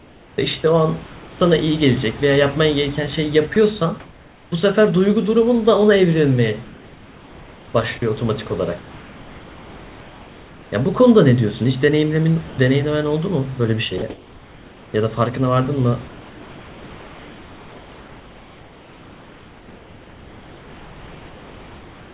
ve işte o an sana iyi gelecek veya yapman gereken şeyi yapıyorsan bu sefer duygu durumun da ona evrilmeye başlıyor otomatik olarak. Ya bu konuda ne diyorsun? Hiç deneyimlemin deneyimlemen oldu mu böyle bir şeye? Ya da farkına vardın mı?